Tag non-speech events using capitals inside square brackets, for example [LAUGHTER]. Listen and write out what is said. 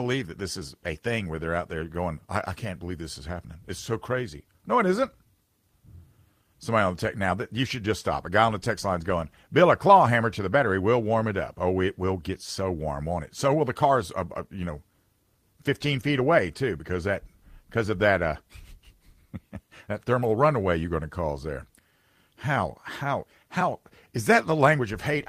believe that this is a thing where they're out there going, I, I can't believe this is happening. It's so crazy. No, it isn't. Somebody on the tech now that you should just stop. A guy on the text line's going, Bill, a claw hammer to the battery will warm it up. Oh, it will get so warm, won't it? So will the cars, uh, uh, you know, fifteen feet away too, because that because of that uh [LAUGHS] that thermal runaway you're going to cause there. How how how is that the language of hate?